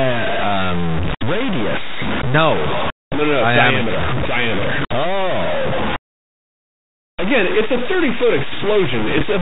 um radius. No, no, no, no diameter. Diameter. Oh. Again, it's a 30 foot explosion. It's a